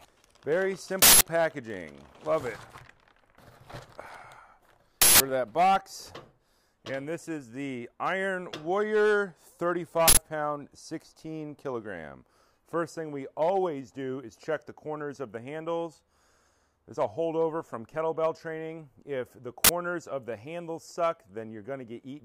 Very simple packaging. Love it. Get rid of that box. And this is the Iron Warrior 35 pound, 16 kilogram. First thing we always do is check the corners of the handles there's a holdover from kettlebell training. If the corners of the handles suck, then you're gonna get eaten